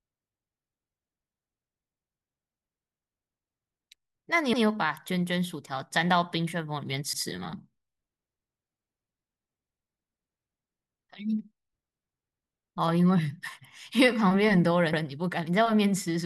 那你有把卷卷薯条沾到冰旋风里面吃吗？嗯哦，因为 因为旁边很多人，你不敢，你在外面吃是